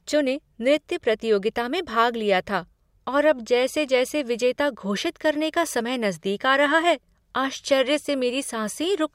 बच्चों ने नृत्य प्रतियोगिता में भाग लिया था और अब जैसे जैसे विजेता घोषित करने का समय नज़दीक आ रहा है, आश्चर्य से मेरी साँसे